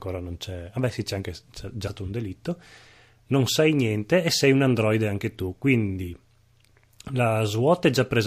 ancora non c'è... Vabbè ah, sì, c'è anche c'è già stato un delitto. Non sai niente e sei un androide anche tu, quindi la SWAT è già presente